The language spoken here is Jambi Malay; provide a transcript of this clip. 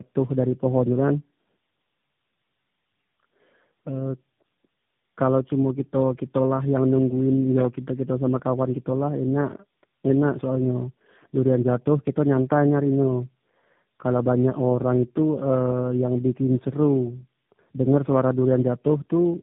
jatuh dari pohon nyo itu kan kalau cumo kito- kito lah yang nungguin yo kito- kito samo kito kawan lah enak soal nyo durian jatuh kito nyantai nyari nyo, kalau banyak orang tu yang bikin seru dengar suaro durian jatu